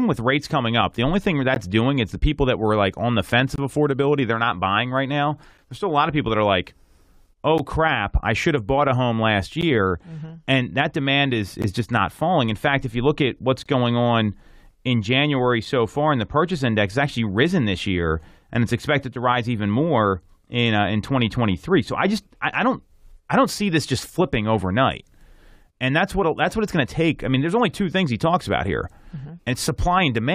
with rates coming up, the only thing that's doing is the people that were like on the fence of affordability, they're not buying right now. There's still a lot of people that are like, "Oh crap, I should have bought a home last year." Mm-hmm. And that demand is is just not falling. In fact, if you look at what's going on in January so far and the purchase index, has actually risen this year and it's expected to rise even more in uh, in 2023. So I just I, I don't I don't see this just flipping overnight and that's what that's what it's going to take. I mean, there's only two things he talks about here, mm-hmm. and it's supply and demand.